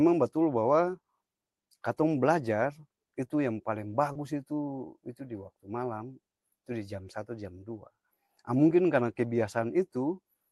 memang betul bahwa, katong b'lajar, itu yang paleng bagus itu itu di waktu malam, itu di jam satu jam dua, ah mungkin karna kebiasaan itu,